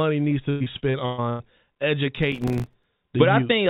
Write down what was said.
money needs to be spent on educating. but youth. I think